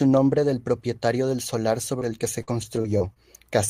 nombre del propietario del solar sobre el que se construyó,